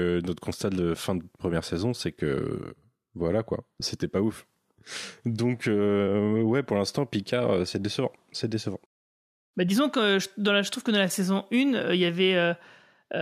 notre constat de fin de première saison, c'est que voilà quoi, c'était pas ouf. Donc euh, ouais, pour l'instant, Picard, euh, c'est décevant. C'est décevant. Bah, disons que dans la, je trouve que dans la saison 1, euh, il y avait